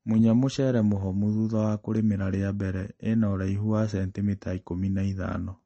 Munya mũcere mũhomu thutha wa kũrĩmĩra rĩa mbere ĩna ũraihu wa centimita ikũmi n aithano.